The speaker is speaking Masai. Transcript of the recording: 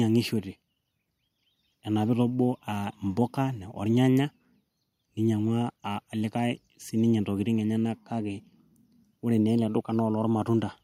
oinyiang'ishote enapita obo aa impuka ornyanya ninyiang'ua olikay siininye intokitin enyenak kake ore naa ele duka naa oloormatunda